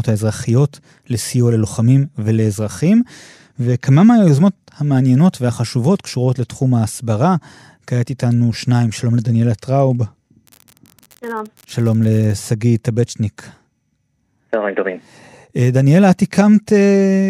האזרחיות לסיוע ללוחמים ולאזרחים, וכמה מהיוזמות המעניינות והחשובות קשורות לתחום ההסברה. כעת איתנו שניים, שלום לדניאלה טראוב. שלום. שלום לשגיא טבצ'ניק. שלום, טובים. אה, דניאלה, את הקמת אה,